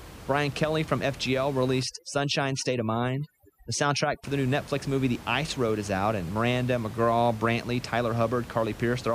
Brian Kelley from FGL released Sunshine State of Mind. The soundtrack for the new Netflix movie The Ice Road is out, and Miranda McGraw, Brantley, Tyler Hubbard, Carly Pearce, they're